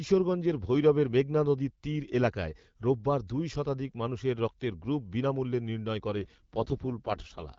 কিশোরগঞ্জের ভৈরবের মেঘনা নদীর তীর এলাকায় রোববার দুই শতাধিক মানুষের রক্তের গ্রুপ বিনামূল্যে নির্ণয় করে ‘পথফুল পাঠশালা’